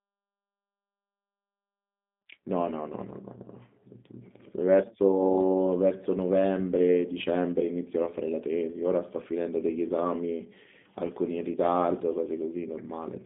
No, no, no, no, no, no. Verso, verso novembre, dicembre inizierò fare la tesi. Ora sto finendo degli esami, alcuni in ritardo, cose così, normale,